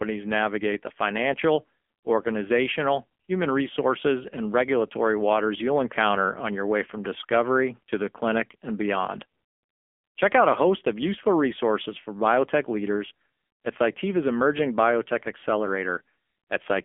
companies navigate the financial, organizational, human resources, and regulatory waters you'll encounter on your way from discovery to the clinic and beyond. Check out a host of useful resources for biotech leaders at Cytiva's Emerging Biotech Accelerator at